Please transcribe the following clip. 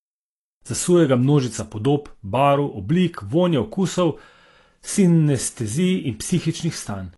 Zasuje ga množica podob, barv, oblik, vonjev, okusov, sinestezij in psihičnih stanj.